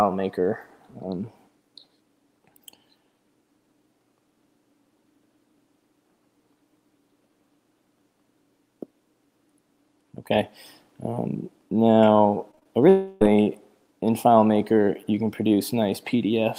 FileMaker. Um, okay, um, now originally in FileMaker you can produce nice PDFs